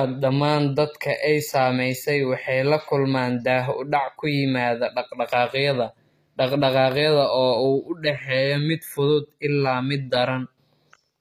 ​​dhammaan dadka ay saamaysay waxay la kulmaan daah-u-dhac ku yimaadda dhaqdhaqaaqyada dhaqdhaqaaqa oo u dhexeeya mid fudud ilaa mid daran.